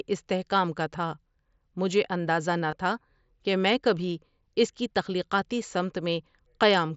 استحکام کا تھا مُجھے اندازہ نہ تھا کہ میں کبھی اس کی تخلیقاتی سمت میں قیام